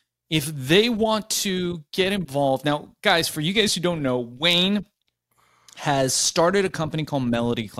if they want to get involved. Now, guys, for you guys who don't know, Wayne has started a company called Melody